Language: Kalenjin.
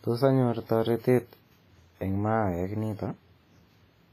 Tos anyor toretet eng mahawek nito